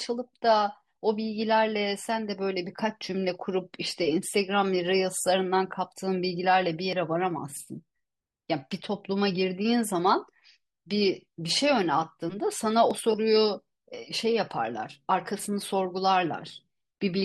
çalıp da o bilgilerle sen de böyle birkaç cümle kurup işte Instagram Reels'larından kaptığın bilgilerle bir yere varamazsın. Yani bir topluma girdiğin zaman bir bir şey öne attığında sana o soruyu e, şey yaparlar. Arkasını sorgularlar. Bir